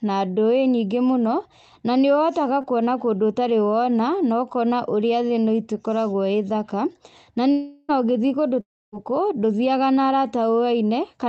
na ndũĩ nyingĩ mũno. Na nĩũhotaga kuona kũndũ ũtarĩ wona na ũkona ũrĩa thĩ ĩno itũ ĩkoragwo ĩ thaka. Na na ũngĩthiĩ kũndũ gũkũ ndũthiaga na arata ũwaine,